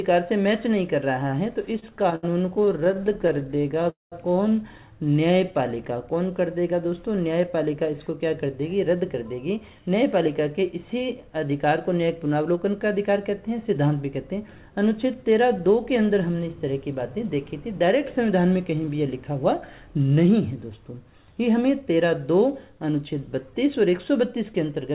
अधिकार से मैच नहीं कर रहा है तो इस कानून को रद्द कर देगा कौन न्यायपालिका कौन कर देगा दोस्तों न्यायपालिका इसको क्या कर देगी रद्द कर देगी न्यायपालिका के इसी अधिकार को न्यायिक पुनरावलोकन का अधिकार कहते हैं सिद्धांत भी कहते हैं अनुच्छेद तेरह दो के अंदर हमने इस तरह की बातें देखी थी डायरेक्ट संविधान में कहीं भी यह लिखा हुआ नहीं है दोस्तों ये हमें तेरह दो अनुच्छेद बत्तीस और एक सौ बत्तीस के अंतर्गत